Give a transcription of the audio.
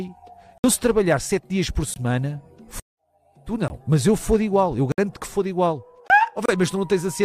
Eu se trabalhar 7 dias por semana, f... tu não, mas eu for igual, eu garanto que for igual. Oh, véio, mas tu não tens ansiedade,